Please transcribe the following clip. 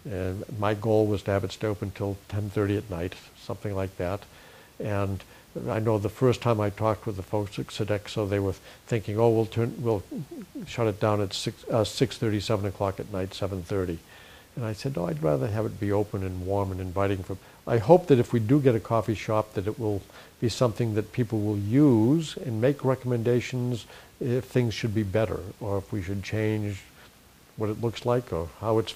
And my goal was to have it stay open till 10:30 at night, something like that. And I know the first time I talked with the folks at Sodexo, they were thinking, "Oh, we'll turn, we'll shut it down at six, uh, 6:30, 7 o'clock at night, 7:30." And I said, "No, I'd rather have it be open and warm and inviting for." I hope that if we do get a coffee shop, that it will be something that people will use and make recommendations if things should be better or if we should change what it looks like or how it's